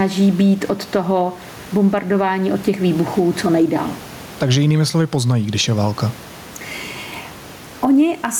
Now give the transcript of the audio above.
snaží být od toho bombardování, od těch výbuchů co nejdál. Takže jinými slovy poznají, když je válka. Oni